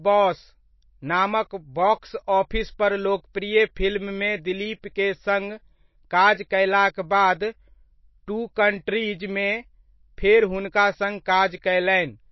Boss' नामक box office पर लोकप्रिय फिल्ममे दिलीप के सङ्ग काज कयलाक बाद 'टू कंट्रीज' मे फेर हुनका सङ्ग काज कयलनि।